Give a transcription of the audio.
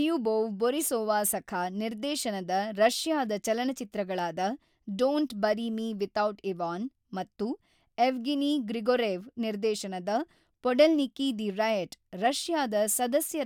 Lyubov Borisova Sakha ನಿರ್ದೇಶನದ ರಷ್ಯಾದ ಚಲನಚಿತ್ರಗಳಾದ don't bury me without Ivan ಮತ್ತು ಎವ್ಗೆನಿ ಗ್ರಿಗೊರೆವ್ ನಿರ್ದೇಶನದ ಪೊಡೆಲ್ನಿಕಿ ದಿ ರಯಟ್ ರಷ್ಯಾದ ಸದಸ್ಯ